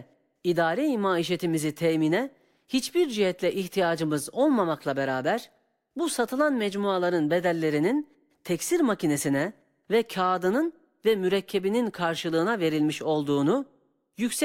idare-i maişetimizi temine hiçbir cihetle ihtiyacımız olmamakla beraber bu satılan mecmuaların bedellerinin teksir makinesine ve kağıdının ve mürekkebinin karşılığına verilmiş olduğunu yüksek